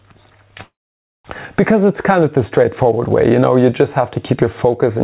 because it's kind of the straightforward way you know you just have to keep your focus and